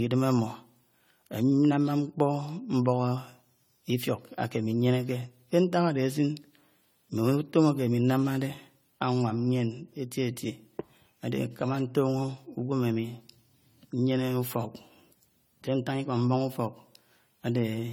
idém ámo ámi námmá nkpo mboho ifiok ake ami nyeneke ke nták áde ásin nú útọm áke ami námáde áwam yién éti éti ade nkámá ntọhọ ugwem ami nyene ufọk se ntan iko mbaha ufọk áde